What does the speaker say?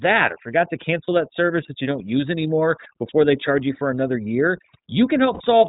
that? or forgot to cancel that service that you don't use anymore before they charge you for another year? You can help solve